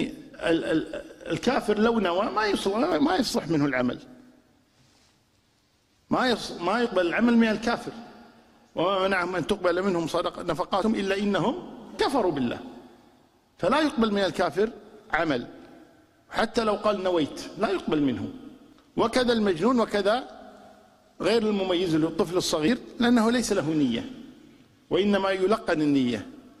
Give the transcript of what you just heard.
ال ال الكافر لو نوى ما يصلح ما يصلح منه العمل ما ما يقبل العمل من الكافر وما منعهم ان تقبل منهم صدق نفقاتهم الا انهم كفروا بالله فلا يقبل من الكافر عمل حتى لو قال نويت لا يقبل منه وكذا المجنون وكذا غير المميز للطفل الصغير لأنه ليس له نية وإنما يلقن النية